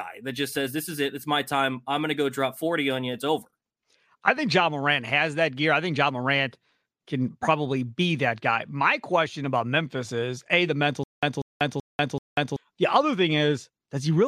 guy that just says, "This is it. It's my time. I'm going to go drop 40 on you. It's over." I think Ja Morant has that gear. I think Ja Morant can probably be that guy. My question about Memphis is A, the mental The other thing is, does he really